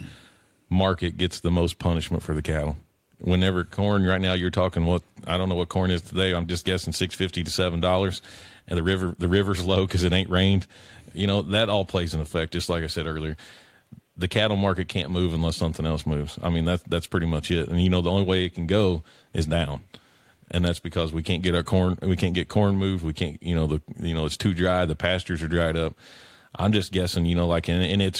market gets the most punishment for the cattle. Whenever corn right now you're talking what I don't know what corn is today. I'm just guessing 650 to 7 dollars and the river the river's low cuz it ain't rained. You know, that all plays an effect just like I said earlier the cattle market can't move unless something else moves. I mean, that's that's pretty much it. And you know, the only way it can go is down, and that's because we can't get our corn, we can't get corn moved. We can't, you know, the you know it's too dry. The pastures are dried up. I'm just guessing, you know, like, and, and it's